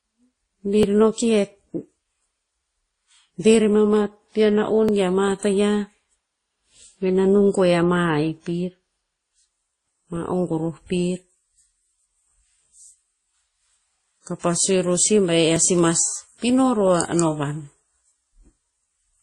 bir no ki hek, de rema ama pia na'on ge ama tayiah, ven a nung kohe ama haih pir. Ma o goroh pir. Kapa sue ror sih ba ear si mas pino ro a novan